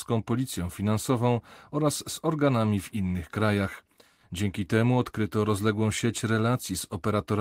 włoską policją finansową oraz z organami w innych krajach. Dzięki temu odkryto rozległą sieć relacji z operatorami